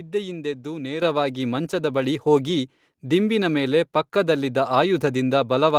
ನಿದ್ದೆಯಿಂದೆದ್ದು ನೇರವಾಗಿ ಮಂಚದ ಬಳಿ ಹೋಗಿ ದಿಂಬಿನ ಮೇಲೆ ಪಕ್ಕದಲ್ಲಿದ್ದ ಆಯುಧದಿಂದ ಬಲವಾಗಿ